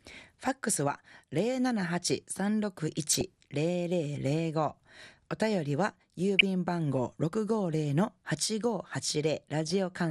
ファックスは078-361-0005。お便りは郵便番号650-8580ラジオ関